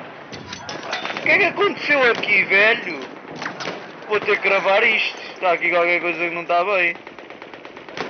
O que é que aconteceu aqui, velho? Vou ter que gravar isto. Está aqui qualquer coisa que não está bem.